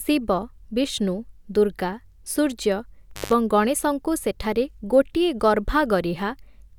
ଶିବ, ବିଷ୍ଣୁ, ଦୁର୍ଗା, ସୂର୍ଯ୍ୟ ଏବଂ ଗଣେଶଙ୍କୁ ସେଠାରେ ଗୋଟିଏ 'ଗର୍ଭାଗରୀହା'